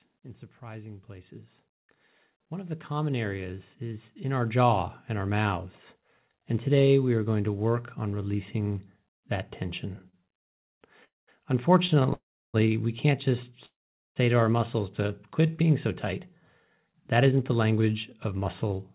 in surprising places. One of the common areas is in our jaw and our mouths, and today we are going to work on releasing that tension. Unfortunately, we can't just say to our muscles to quit being so tight. That isn't the language of muscle